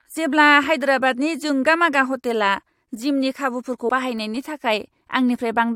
जेब्ला हायदेराबादनि जोंगा मागा ह'टेला जिमनि खाबुफोरखौ बाहायनायनि थाखाय आंनिफ्राय बांद्राय